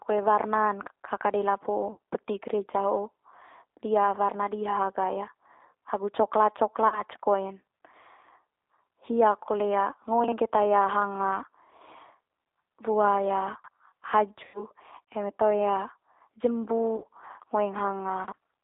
kole warna'n kaka delap ho'o peti gereja ho'o di'a warna diha ga agu coklat coklat ce koe'n. Hia kole ngoeng keta hang wua eme toe jembu, ngoeng hang